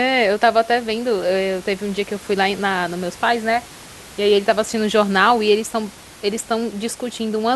É, eu tava até vendo. eh, Eu, teve um dia que eu fui lá em- na, nos meus pais, né? E aí ele tava assistindo o jornal e eles estão eles estão discutindo uma